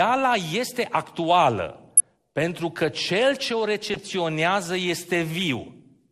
este actuală, pentru că cel ce o recepționează este viu.